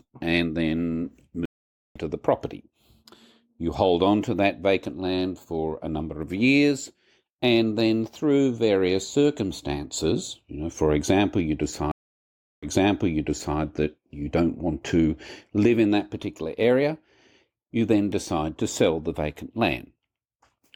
and then move into the property. You hold on to that vacant land for a number of years, and then through various circumstances, you know, for example, you decide that you don't want to live in that particular area, you then decide to sell the vacant land.